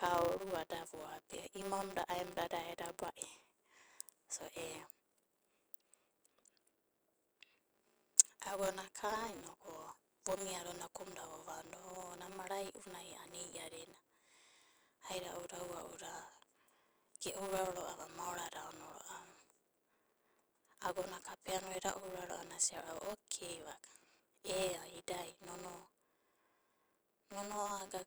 ka o rua da voabi. Imamda aemda du eda bai so ea. Agona ka inoku vomiado nakumda vovaonoda o nana mara'iunai a'ana ei'adina, aida'uda aua'uda ge'ouraro ro'ava a'ana maoradada aonoro'ava. Agona kapea eda ouraro a'ana vasia okei, ea, idai, nonoa. Nonoa